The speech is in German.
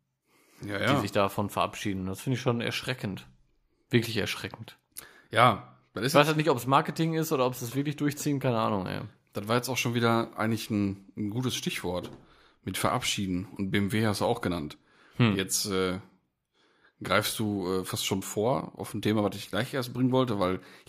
ja, ja. die sich davon verabschieden. Das finde ich schon erschreckend. Wirklich erschreckend. Ja, das ist ich weiß halt nicht, ob es Marketing ist oder ob es das wirklich durchziehen, keine Ahnung, ey. Das war jetzt auch schon wieder eigentlich ein, ein gutes Stichwort mit verabschieden. Und BMW hast du auch genannt. Hm. Jetzt äh, greifst du äh, fast schon vor auf ein Thema, was ich gleich erst bringen wollte, weil ich